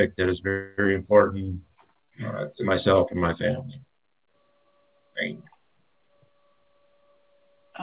that is very, very important uh, to myself and my family. Thank you.